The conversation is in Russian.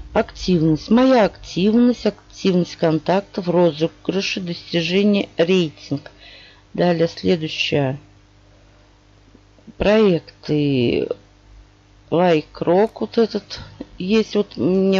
активность. Моя активность, активность контактов, розыгрыши, достижение, рейтинг. Далее следующая. Проекты. Лайк-рок вот этот есть. Вот меня